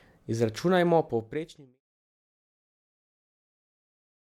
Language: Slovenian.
Izračunajmo povprečni mesečni strošek telefonskih pogovorov.